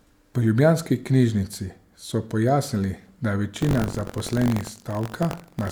V ljubljanski knjižnici so pojasnili, da večina zaposlenih stavka na